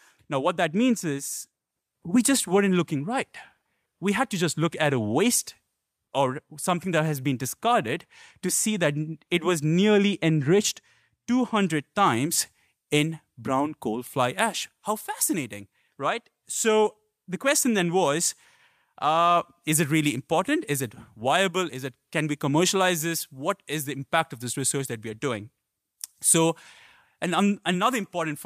Now, what that means is we just weren't looking right we had to just look at a waste or something that has been discarded to see that it was nearly enriched 200 times in brown coal fly ash. How fascinating, right? So the question then was, uh, is it really important? Is it viable? Is it can we commercialize this? What is the impact of this research that we are doing? So, and um, another important